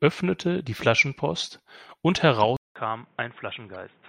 öffnete die Flaschenpost und heraus kam ein Flaschengeist.